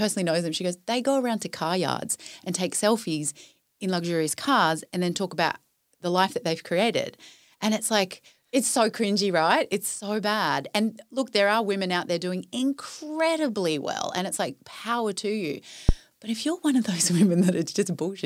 personally knows them. She goes, they go around to car yards and take selfies in luxurious cars and then talk about the life that they've created. And it's like, it's so cringy, right? It's so bad. And look, there are women out there doing incredibly well, and it's like power to you. But if you're one of those women that are just bullshitting